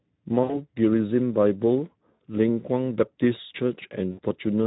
Mount Gerizim Bible Leng Kwang Baptist Church and Fortuna